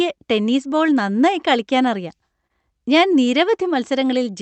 Tennis ball നന്നായി കളിക്കാനറിയാ. ഞാൻ നിരവധി മത്സരങ്ങളിൽ